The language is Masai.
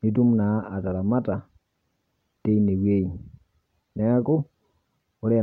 pitum naa ataramata teinewuei. Neaku, ore